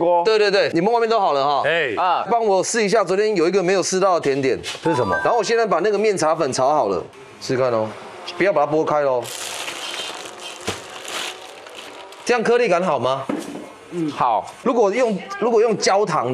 锅。对对对，你们外面都好了哈。哎啊，帮我试一下，昨天有一个没有试到的甜点，这是什么？然后我现在把那个面茶粉炒好了，试看喽，不要把它剥开喽，这样颗粒感好吗？好，如果用如果用焦糖